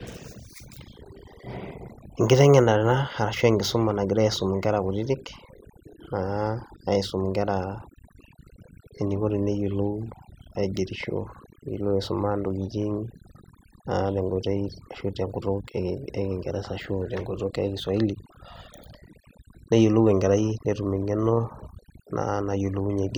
Enkiteng'enare ena arashu enkisuma nagirai aisum inkera kutitik naa aisum inkera eniko teneyiolou aigerisho, neyiolou aisuma ntokitin naa te nkoitoi ashu te nkutuk e e king'ereza ashu te nkutuk e kiswahili, neyiolou enkerai netum eng'eno naa nayiolounye